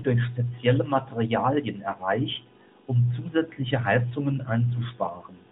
durch spezielle Materialien erreicht, um zusätzliche Heizungen einzusparen.